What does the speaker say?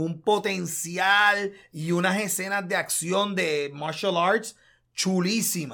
un potencial y unas escenas de acción de martial arts chulísima.